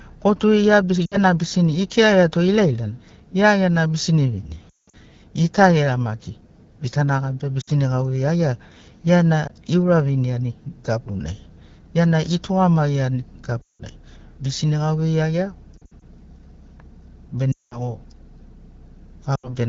gemu